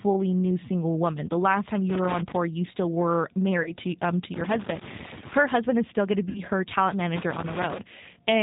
fully new single woman. The last time you were on tour, you still were married to um to your husband. Her husband is still going to be her talent manager on the road,